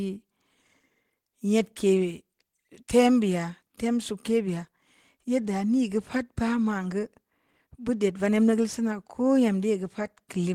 pi nyedke tem beya tem sukke beya yedda nii geu pad paa ba man geu bu did veneb nigeul sina koo nyam dee geu pad keu